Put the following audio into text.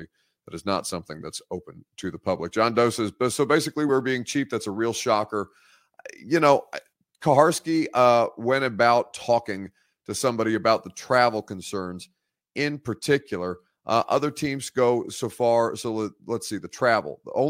That is not something that's open to the public. John Doe says, so basically we're being cheap. That's a real shocker. You know, Kuharsky uh, went about talking to somebody about the travel concerns in particular. Uh, other teams go so far. So let, let's see the travel. The only